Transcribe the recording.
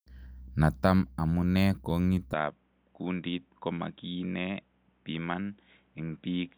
natam amunee kungit ap kundit koma kii ne paiman en piik